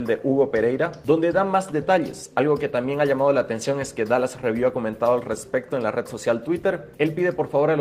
de Hugo Pereira, donde da más detalles. Algo que también ha llamado la atención es que Dallas Review ha comentado al respecto en la red social Twitter. Él pide por favor a